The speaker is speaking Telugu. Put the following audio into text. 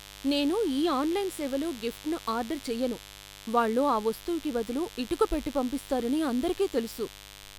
నేను ఈ ఆన్లైన్ సేవలో గిఫ్ట్ను ఆర్డర్ చెయ్యను, వాళ్ళు ఆ వస్తువుకి బదులు ఇటుక పెట్టి పంపిస్తారని అందరికీ తెలుసు.